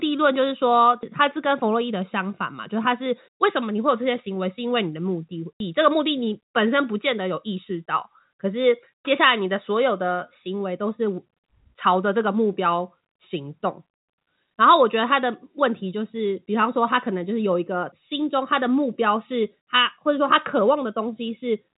的论就是说，它是跟弗洛伊德相反嘛，就是它是为什么你会有这些行为，是因为你的目的，以这个目的你本身不见得有意识到，可是接下来你的所有的行为都是朝着这个目标行动。然后我觉得他的问题就是，比方说他可能就是有一个心中他的目标是他，或者说他渴望的东西是